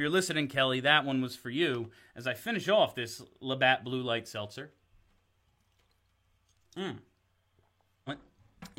you're listening, Kelly, that one was for you. As I finish off this Labatt Blue Light Seltzer. Mm.